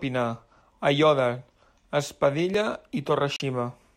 Pinar, Aiòder, Espadella i Torre-xiva.